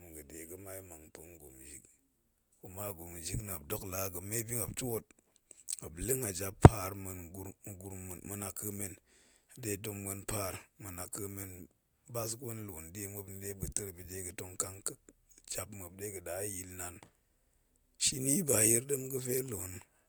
nga̱ dip, ga̱mai mang tong gwuijik, kuma gurum ma̱ jile na̱, mwop dok leng a jap paar men, nda̱ ma̱ naka̱ men, den tong muen paar ma̱ naka̱ men de muop tong kang kek jap muop de muop yili nan. Shini ba yirdem ga̱fe loon